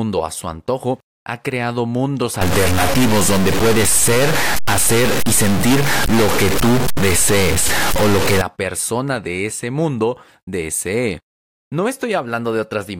mundo a su antojo, ha creado mundos alternativos donde puedes ser, hacer y sentir lo que tú desees o lo que la persona de ese mundo desee. No estoy hablando de otras